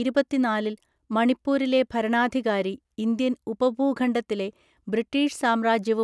ഇരുപത്തിനാലിൽ മണിപ്പൂരിലെ ഭരണാധികാരി ഇന്ത്യൻ ഉപഭൂഖണ്ഡത്തിലെ ബ്രിട്ടീഷ് സാമ്രാജ്യവുമായി